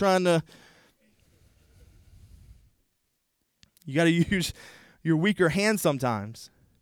trying to You got to use your weaker hand sometimes.